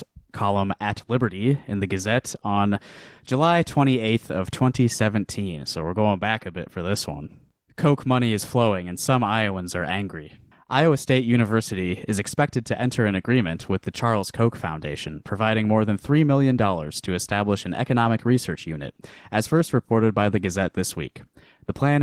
column at Liberty in the Gazette on July 28th of 2017. So we're going back a bit for this one. Coke money is flowing, and some Iowans are angry. Iowa State University is expected to enter an agreement with the Charles Koch Foundation, providing more than $3 million to establish an economic research unit, as first reported by the Gazette this week. The plan